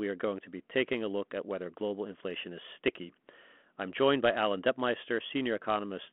we are going to be taking a look at whether global inflation is sticky. I'm joined by Alan Detmeister, senior economist